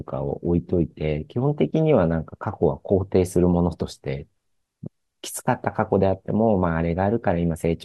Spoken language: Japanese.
うかを置いといて、基本的にはなんか過去は肯定するものとして、きつかった過去であっても、まあ、あれがあるから今成